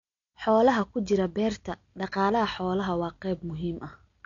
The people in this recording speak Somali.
Xoolaha ku jira Beerta Dhaqaalaha Xoolaha waa qayb muhiim ah.